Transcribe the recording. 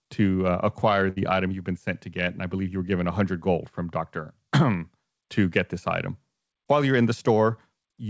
to uh, acquire the item you've been sent to get, and I believe you were given 100 gold from Doctor to get this item. While you're in the store,